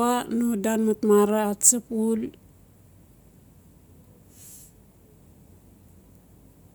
no dan matmara atsap uul